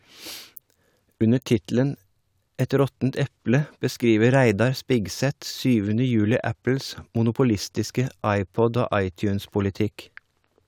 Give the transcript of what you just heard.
Under tittelen "Et råttent eple" beskriver Reidar Spigseth 7. juli Apples monopolistiske iPod- og iTunes-politikk.